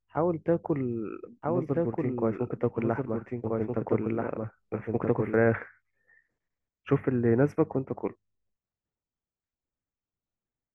حاول تاكل مصدر بروتين كويس ممكن تاكل لحمة ممكن تاكل ممكن تاكل فراخ شوف اللي يناسبك وانت كله